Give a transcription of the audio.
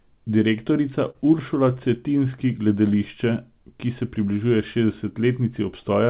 Direktorica Uršula Cetinski gledališče, ki se približuje šestdesetletnici obstoja,